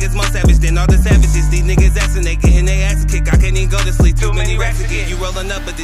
more savage than all the savages. These niggas assin', they getting their ass kicked. I can't even go to sleep. Too, Too many, many racks again. You rolling up, but did